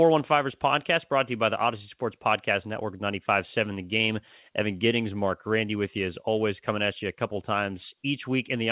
415ers podcast brought to you by the Audacy Sports Podcast Network 95.7 The Game. Evan Giddings, Marc Grandi with you as always, coming at you a couple times each week in the